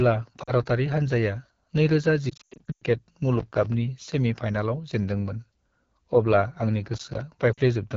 भारतारि हान्जाया 2011 क्रिकेट मुलुग कापनि सेमि-फाइनालाव जेनदोंमोन, अब्ला आंनि गोसोआ बायफ्लेजोबदोंमोन।